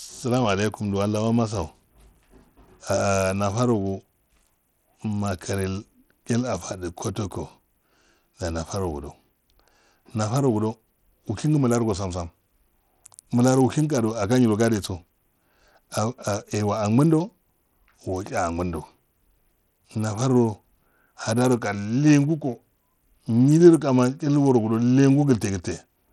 Salamalekum duwan lawan masau nafarogu makari afadil kotoko danfurrogudi nafaro do ushengi mula rogo sum-sam muha ro ushenga do agai yiro gadeso ewahn ngudo oshaga angundo nafardo adarogal nengugu nyittegilte